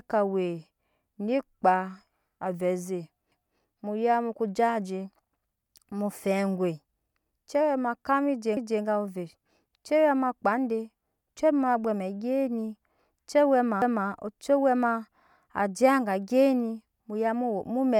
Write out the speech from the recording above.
ka we onyi kpaa avɛ aze mu ya mu jaje mu fɛp ogai cɛ owɛ ma kan me ja go ovet cɛ owɛ ma kan me kpaa de cɛwɛ ma nwe amɛ gyeni cɛ owɛ maa cɛ owɛ ma aje anga gye ni mu ya mu wo mu